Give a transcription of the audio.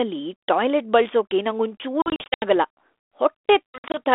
toilet ಬಳ್ಸೋಕೆ ನಂಗೊಂಚೂರೂ ಇಷ್ಟ ಆಗಲ್ಲ.. ಹೊಟ್ಟೆ ತೊಳ್ಸೋ